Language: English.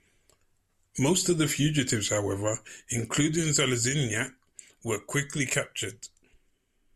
Most of the fugitives however, including Zaliznyak, were quickly captured.